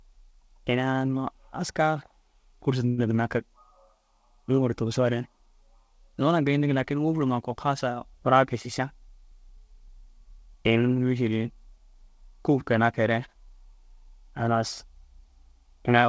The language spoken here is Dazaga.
ina unnu askaa kursu indigi nakigi. Ŋûfur tigisoo re nûuna geyindigi lakin ŋûfur ku kasa kura gii šiša. Ini mîšil kub ke naku ere halas aŋ ai